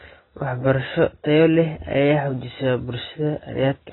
Waxbarasho tayo leh ayaa xoojisa bulshada rayidka